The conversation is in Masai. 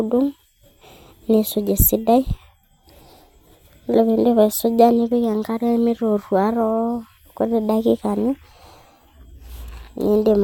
niisuj esidai yiolo piindip aisuja nipik enkare mitotua tolkuti dakikani niindim